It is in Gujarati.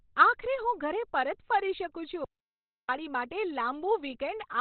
આખરે હું ઘરે પરત ફરી શકું છું. દિવાળી માટે લાંબુ વીકએન્ડ